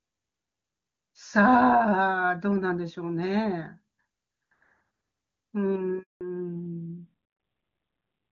さあ、どうなんでしょうね。うーん。